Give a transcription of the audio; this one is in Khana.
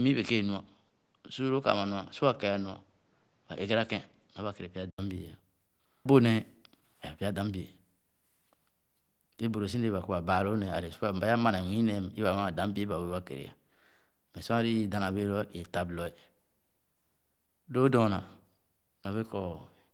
mii-beke nua, o'su lõõ ka ama nua, su a'kɛa nua, ba egara kẽn, ee ba kérè pya dam'bie. bõh néè, ee pya dam'bie, é bu loo si de͂e͂ ba kɔ ba baa lõõ néé or pya maneh nwii néé'm, yibe abà ama dam'bie ba we͂e͂ wa kérè. Meh sar alii ii dãn na be͂e͂ lõõ i'tãp lu'e Lõõ dɔɔna, nyorbee kɔ,